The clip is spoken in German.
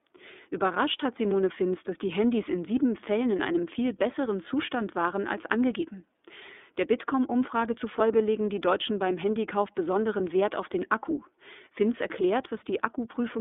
Überrascht hat Simone Finz, dass die Handys in sieben Fällen in einem viel besseren Zustand waren als angegeben. Der Bitkom-Umfrage zufolge legen die Deutschen beim Handykauf besonderen Wert auf den Akku. Finz erklärt, was die Akkuprüfung